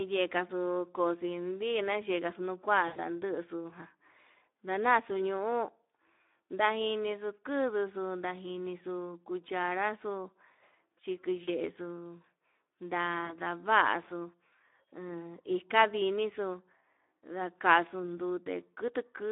inyekaxu koxinina yenka xuu kua, jandanduxu ján ndañaxuu ñoo ndajinixo kuduxu ndajinixu cucharaxu, chikiyexu ndadavaxu ikaninixu ndakaxu nrute kutu